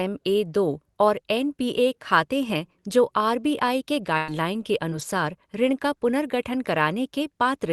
M A दो और N P A खाते हैं जो आर बी आई के गाइडलाइन के अनुासार ऋण का पुनर्गठन कराने के पात्र